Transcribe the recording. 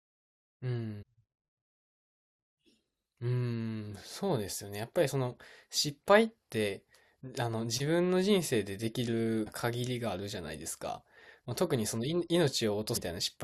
うん。うーん、そうですよね。やっぱりその失敗って、あの自分の人生でできるは限りがあるじゃないですか。まあ、特にそのい命を落とたいな失